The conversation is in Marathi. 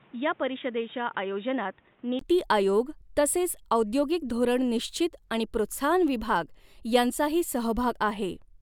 या परिषदेच्या आयोजनात नीती आयोग तसेच औद्योगिक धोरण निश्चित आणि प्रोत्साहन विभाग यांचाही सहभाग आहे.